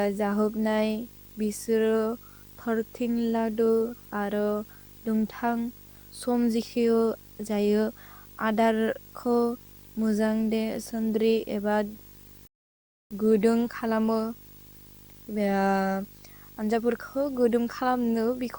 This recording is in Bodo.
जहोग् नै बिस्रो थर्तिन् लदु अरो दुन्ग् थन्ग् सोम्जिखिउ जयु। अदर्खो मुजन्ग्दे सुन्द्रि एब गुदुन्ग् खलमु। अन्जपुर्खो गुदुन्ग् खलम्नु बिको